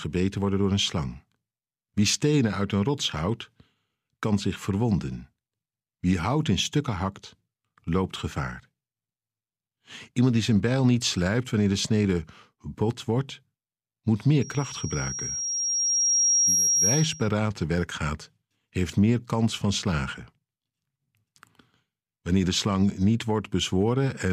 gebeten worden door een slang. Wie stenen uit een rots houdt, kan zich verwonden. Wie hout in stukken hakt, loopt gevaar. Iemand die zijn bijl niet slijpt wanneer de snede bot wordt, moet meer kracht gebruiken. Wie met wijs beraad te werk gaat, heeft meer kans van slagen. Wanneer de slang niet wordt bezworen